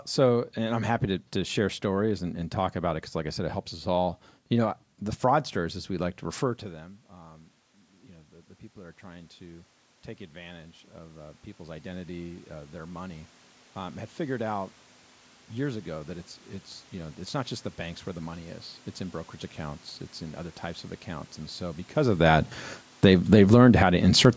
so and I'm happy to, to share stories and, and talk about it because, like I said, it helps us all. You know, the fraudsters, as we like to refer to them, um, you know the, the people that are trying to take advantage of uh, people's identity, uh, their money, um, had figured out years ago that it's it's you know it's not just the banks where the money is; it's in brokerage accounts, it's in other types of accounts, and so because of that, they've they've learned how to insert